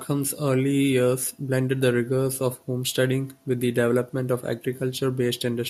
Markham's early years blended the rigours of homesteading with the development of agriculture-based